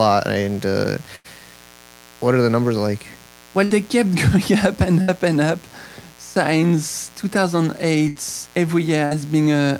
lot. And uh, what are the numbers like? Well, they kept going up and up and up since 2008. Every year has been a,